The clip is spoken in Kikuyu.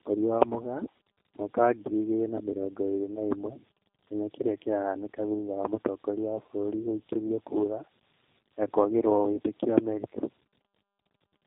mweri wa Mũgaa mwaka wa ngiri igĩri na mĩrongo ĩri na ĩmwe, Menya kĩrĩa kĩrahanĩka thutha wa mũtongoria wa bũrũri guikĩrio kura ya kwagĩrwo wĩtĩkio Amerika